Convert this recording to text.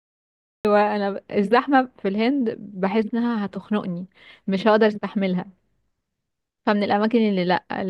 حلوة انا ب- الزحمة في الهند بحس انها هتخنقني مش هقدر استحملها فمن الاماكن اللي لا اللي